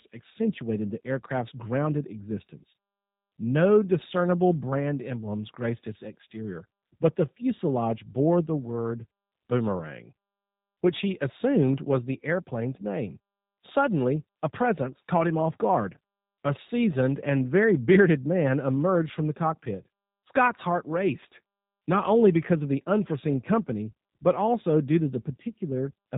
accentuated the aircraft's grounded existence. No discernible brand emblems graced its exterior, but the fuselage bore the word Boomerang, which he assumed was the airplane's name. Suddenly, a presence caught him off guard. A seasoned and very bearded man emerged from the cockpit. Scott's heart raced, not only because of the unforeseen company, but also due to the particular